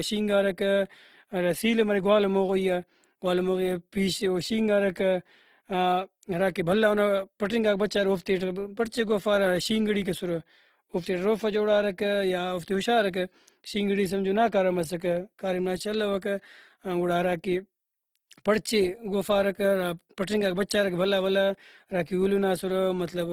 شینگارکہ ہرا سیلہ مریک گوالہ موغوئی آ گوالہ موغوئی آ پیش ئے او شینگارکہ ہراکہ بھلا اونا پٹرینکاک بچارہ اوفتیٹ پڑچے گوفارہ ہرا شینگریک اسرہ اوفتیٹ روفہ جوڑارکہ یا اوفتے ہُشارکہ شینگڑی سمجھو ناکارہ مسکہ کاریم نا ہچ الوکہ ہا گڑا ہراکہ پڑچے گوافرکہ ہرا پٹرینکاک بچارک بھلا بھلا ہراکہ ہُولنا اسرہ مطلب